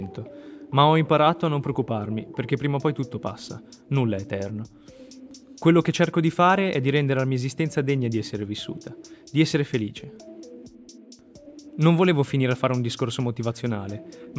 ma ho imparato a non preoccuparmi, perché prima o poi tutto passa, nulla è eterno. Quello che cerco di fare è di rendere la mia esistenza degna di essere vissuta, di essere felice. Non volevo finire a fare un discorso motivazionale,